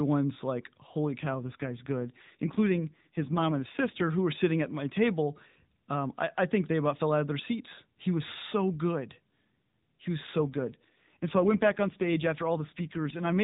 everyone's like, holy cow, this guy's good, including his mom and his sister who were sitting at my table. Um, I, I think they about fell out of their seats. He was so good. He was so good. And so I went back on stage after all the speakers and I made